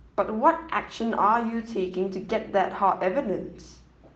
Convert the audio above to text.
but what action are you taking to get that hard evidence